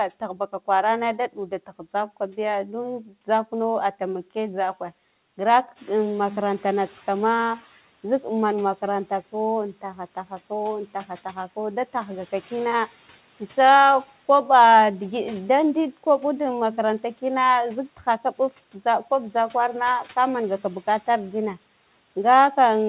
tin baka kwarane da ɗuda tah tzaka biya deen tzakno atammake tzakwa grak inn makarantana tsikama zik inmman makaranta ko an taha tahako an taha tahako da tahgaka kina tsitsa koɓa digit, da din koɓud am makaratna kina zik tihak ɓuf tza koɓ tzakarna ka mangaka bugatar dina nga kann